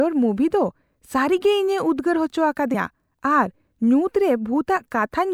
ᱢᱩᱵᱷᱤ ᱫᱚ ᱥᱟᱹᱨᱤᱜᱮ ᱤᱧᱮ ᱩᱫᱽᱜᱟᱹᱨ ᱦᱚᱪᱚ ᱟᱠᱟᱫᱤᱧᱟᱹ ᱟᱨ ᱧᱩᱛ ᱨᱮ ᱵᱷᱩᱛᱼᱟᱜ ᱠᱟᱛᱷᱟᱧ